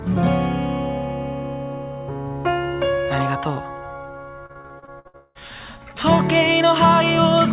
ありがとう時計の針を